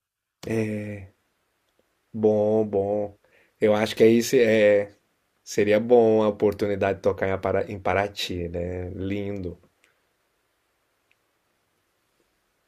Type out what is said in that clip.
bom, bom. Eu acho que aí se- é, seria bom a oportunidade de tocar em Apara- em Paraty, né? Lindo.